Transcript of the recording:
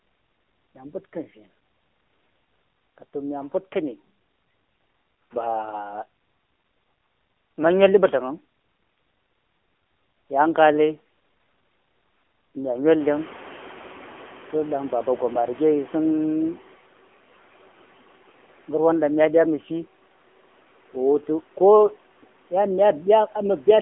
mya mbudkan vịn ka tum mya mbudkani, ba ma nyolɗi ɓazlaŋaŋ, ya ngalai, in mya nyolɗiŋ, to ɗaŋ Baba gwom a riga yisaŋay ŋarwon ɗaŋ mya ɗya ma fi, wo wul tu ko ma, ma byaltan